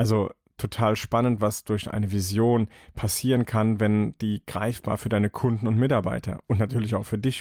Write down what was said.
Also total spannend, was durch eine Vision passieren kann, wenn die greifbar für deine Kunden und Mitarbeiter und natürlich auch für dich